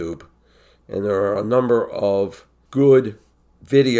and there are a number of good